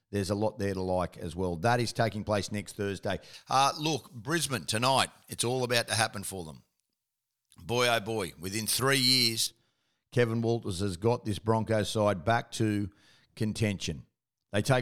there's a lot there to like as well. That is taking place next Thursday. Uh, look, Brisbane tonight, it's all about to happen for them. Boy, oh boy, within three years, Kevin Walters has got this Broncos side back to contention. They take